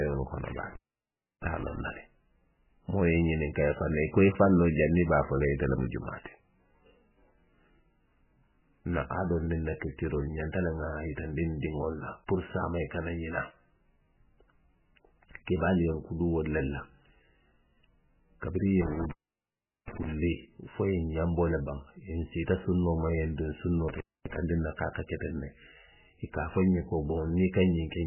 kono na le. Moo ye i ňininkaa i faŋ na, i ko i faŋ loŋ janniŋ i be a fo la ite lemu jumaa tii. Nna aadoo niŋ nna kilitiiroo, ňanta le nŋa a yitandi ndiŋolu la puru saama i kana ňina. Keebaalu ye nkuluu wo lelu la. Kabiriŋ i ye, i nkullii. fo i ye nňanboo le baŋ. nsiita sunnoo ma. i ye nduŋ sunnoo yitandi nna ko a ka ke teŋ ne i ka fo nňe ko boŋ niŋ i ka ňiŋ ke,